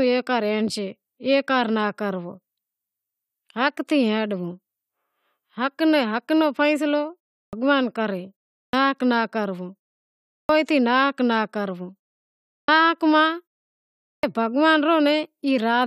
ہلشے اہنکار ناں کرو حق تے ہلو حق نو فیشلو بھگوان کرے ناحق ناں کرو، کوئی تھی ناحق ناں کرو، ناحق بھگواں بی ناراض